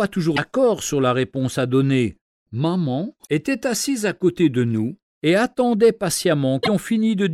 toujours d'accord sur la réponse à donner. Maman était assise à côté de nous et attendait patiemment ayons fini de